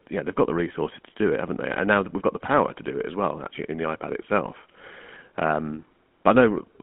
yeah, they've got the resources to do it, haven't they? And now that we've got the power to do it as well, actually, in the iPad itself. Um, but I know,